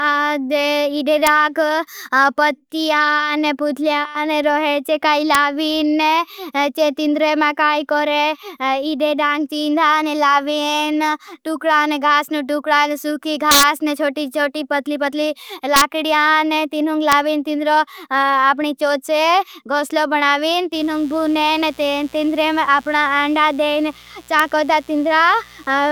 इदे डांग पत्तिया ने पुथलिया ने रोहे जे काई लाविन। जे तिंद्र में काई कोरे। इदे डांग चिंधाने लाविन तुकड़ा ने घासने तुकड़ा ने सुकी घासने छोटी छोटी पतली पतली लाकडियाने तिंद्र लाविन तिंद्र। अपनी चोचे गोसलो बनाविन तिंद्र भूने ने तिंद्रे में अपना अंडा देने चाकोड़ा तिंद्रा